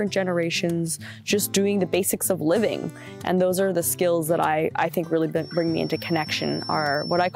generations, just doing the basics of living. And those are the skills that I I think really bring me into connection are what I